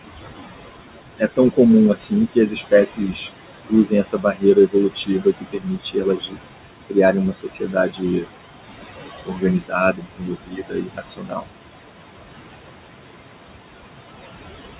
é tão comum assim que as espécies cruzem essa barreira evolutiva que permite elas de- criarem uma sociedade organizada, desenvolvida e racional? É.